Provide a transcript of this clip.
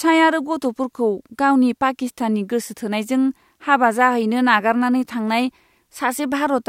फिसाय आरो गथ'फोरखौ गावनि पाकिस्तानी गोसो थोनायजों हाबा जाहैनो नागारनानै थांनाय सासे भारतारि